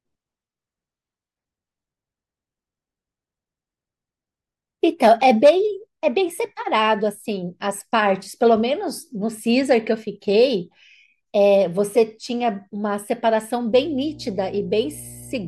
Então, é bem, é bem separado, assim, as partes. Pelo menos no Caesar que eu fiquei, é, você tinha uma separação bem nítida e bem